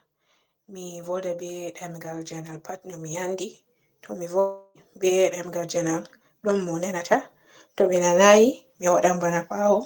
mi volda be demgal janan pat de mi anndi. To mi voli be demgal janan ɗon mo nanata to be nanay mi wadan bana ɓaawo